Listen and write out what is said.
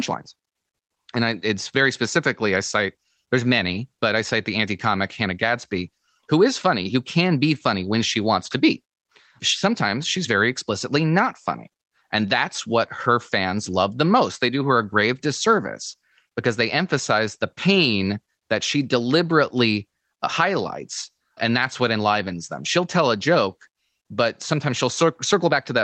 punchlines. And I, it's very specifically I cite there's many, but I cite the anti-comic Hannah Gadsby, who is funny, who can be funny when she wants to be. Sometimes she's very explicitly not funny. And that's what her fans love the most. They do her a grave disservice because they emphasize the pain that she deliberately highlights. And that's what enlivens them. She'll tell a joke, but sometimes she'll cir- circle back to that